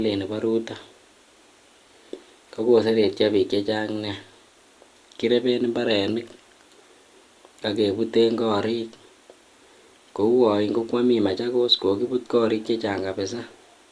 bo Rutto ko koseretio biik chechang nea, kireben mbaronik ak kebuten korik kouu oiin ko keomii Machakos kokibut korik chechang kabisa